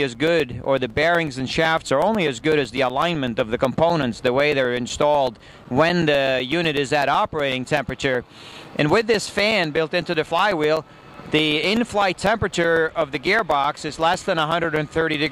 as good, or the bearings and shafts are only as good as the alignment of the components, the way they're installed when the unit is at operating temperature. And with this fan built into the flywheel, the in-flight temperature of the gearbox is less than 130